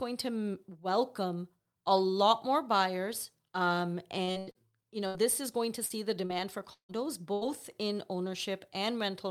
going to welcome a lot more buyers um, and you know, this is going to see the demand for condos, both in ownership and rental